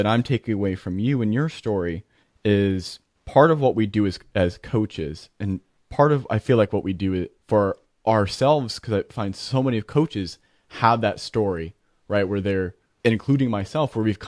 I'm taking away from you and your story is part of what we do as as coaches and part of I feel like what we do for ourselves because I find so many coaches have that story right where they're including myself, where we've